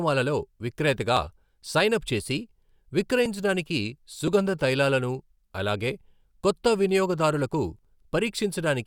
విక్రేతగా sign up చేసి విక్రయించడానికి సుగంధ తైలాలను, అలాగే కొత్త వినియోగదారులకు పరీక్షించడానికి